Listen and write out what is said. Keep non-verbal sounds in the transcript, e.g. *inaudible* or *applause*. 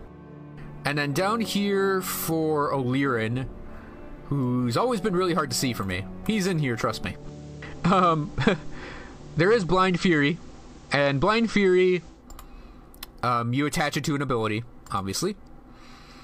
And then down here for O'Leary, who's always been really hard to see for me. He's in here, trust me. Um, *laughs* there is Blind Fury, and Blind Fury, um, you attach it to an ability, obviously.